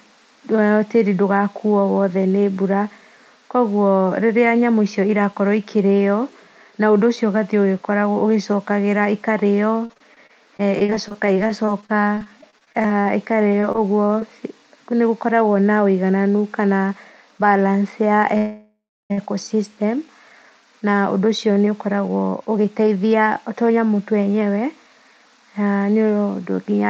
tĩri ndũgakuo wothe nĩ mbura, koguo rĩrĩa nyamũ nyamũ icio cirakorwo cikĩrĩo ũndũ ũcio ũgathiĩ ũgakoragwo ũgĩcokagĩra, ikarĩo ĩgacoka ĩgacoka, ũguo nĩgũkorwago na ũigananu kana balance ya ecosystem, na ũndũ ũcio nĩ ũkoragwo ũgĩteithia, o to nyamũ tũ yenyewe, na nĩ ũndũ nginya